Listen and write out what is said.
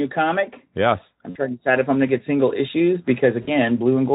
comic. Yes. I'm trying to decide if I'm going to get single issues because again, blue and